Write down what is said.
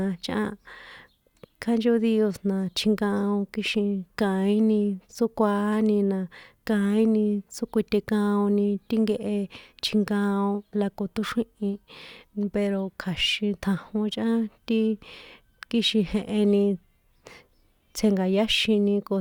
chꞌán, kjánchó díos na tjinkaon kixin kaíni tsokuaáni na, kaíni tsókuitekaoni ti nkehe tjinkaon la ko ṭóxríhi̱n, pero kja̱xin tjanjon chꞌán ti, kixin jeheni tsjenka̱yáxini ko